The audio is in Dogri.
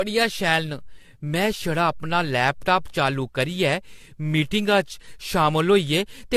बड़ियां शैल न। में छड़ा अपना लैपटाप चालू करियै, मीटिंगा च शामल होइयै